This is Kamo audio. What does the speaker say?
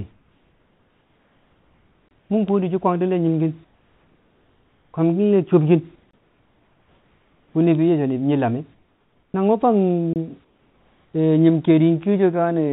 mu̱ kuwo di̱ shi̱ kwangdi̱ le̱ nyi̱mki̱n, kwangdi̱l sobkin wu̱ ni̱bi̱ nye̱ so̱ nyi̱ lame̱ fang nyi̱mki̱n ke̱e̱di̱ kiye so̱ kaane̱